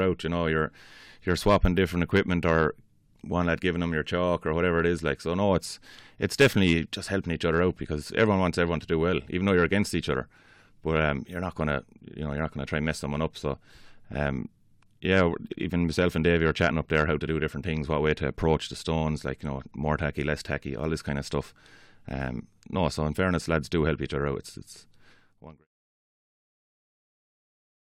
out. You know, you're you're swapping different equipment or one lad giving them your chalk or whatever it is like. So no, it's it's definitely just helping each other out because everyone wants everyone to do well, even though you're against each other. But um, you're not gonna you know you're not gonna try and mess someone up. So um, yeah, even myself and Davey are chatting up there how to do different things, what way to approach the stones, like you know more tacky, less tacky, all this kind of stuff. Um, no, so in fairness, lads do help each other out. It's it's one great thing about it. It's a nice community, I think, actually. And